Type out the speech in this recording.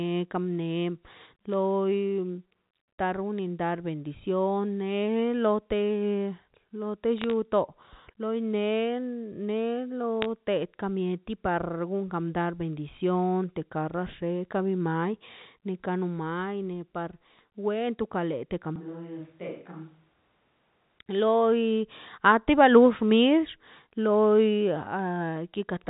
ne nekan ne loi tarunin dad bendición ne lote lote lluto loi nen nelo be ka mieti par rgungan dar bendición te kara she teka mai nika no mai ni par we tukan leteka loi dirte kan loi a ti ba lux mi loi a kika